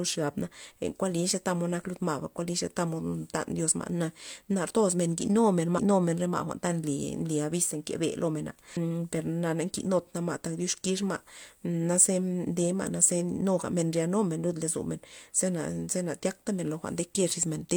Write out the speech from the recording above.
lud xabna e kuan nliy za tamod nak lud ma'ba kuan nliy xe tamod mtan dios ma'na, nar toz men nginu men nginumen re ma' jwa'n ta nly- nly abis ze nkebe lo mena perna' na nginudna ma' tak dyux kixma' naze ndema'za naze nuga men nrya nu men lud lozomen zena- zena tyak tamen lo jwa'n ndeke xis men tys